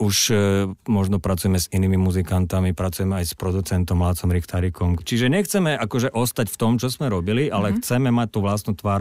už e, možno pracujeme s inými muzikantami, pracujeme aj s producentom Lácom Richtarikom. Čiže nechceme akože ostať v tom, čo sme robili, ale mm-hmm. chceme mať tú vlastnú tvár